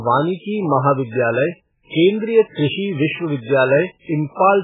वानिकी महाविद्यालय, केंद्रीय कृषि विश्वविद्यालय, इम्फाल